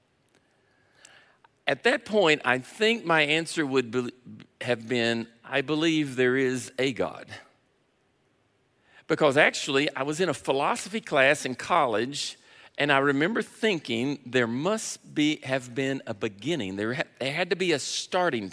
At that point, I think my answer would be, have been I believe there is a God. Because actually, I was in a philosophy class in college, and I remember thinking there must be, have been a beginning, there, ha- there had to be a starting